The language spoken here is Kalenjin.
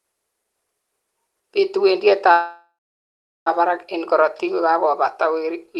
bitu wendiet ab barak en karotik kokakobata wikitab